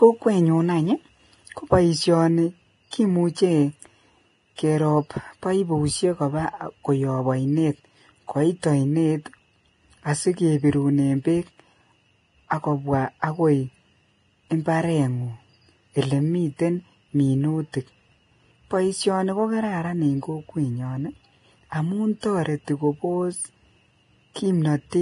kokwet nyuun aany ii agere ko boisioni kimuchei keroop baibusheek koyaap ainet koit aineit asikebirunen beek agoi mbaret ngung ,ele miten minutik boisioni ko kararan en kokwet nyaany ii amuun taretii koboos kimnatet